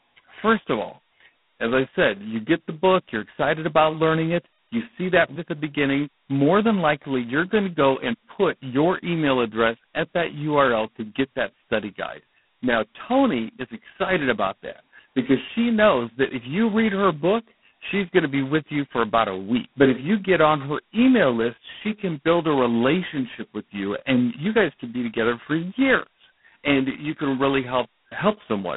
First of all, as I said, you get the book, you're excited about learning it, you see that at the beginning. More than likely, you're going to go and put your email address at that URL to get that study guide. Now, Tony is excited about that because she knows that if you read her book, she's going to be with you for about a week. But if you get on her email list, she can build a relationship with you and you guys can be together for years and you can really help help someone